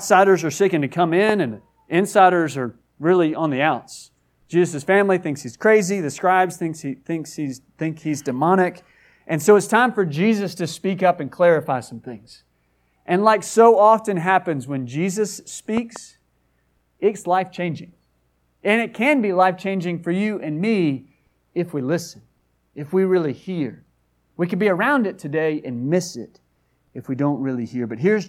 outsiders are seeking to come in, and insiders are really on the outs. Jesus' family thinks he's crazy. The scribes thinks he, thinks he's, think he's demonic. And so it's time for Jesus to speak up and clarify some things. And like so often happens when Jesus speaks, it's life changing. And it can be life changing for you and me if we listen, if we really hear. We could be around it today and miss it if we don't really hear. But here's